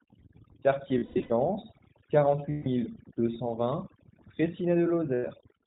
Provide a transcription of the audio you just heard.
Quartier Plaisance, quarante-huit mille deux cent vingt Fraissinet-de-Lozère